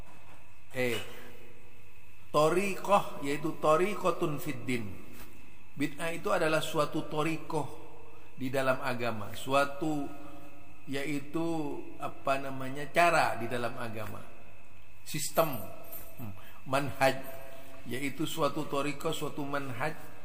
eh toriqoh yaitu toriqotun fiddin. Bid'ah itu adalah suatu toriqoh di dalam agama, suatu yaitu apa namanya cara di dalam agama, sistem hmm, manhaj yaitu suatu toriqoh suatu manhaj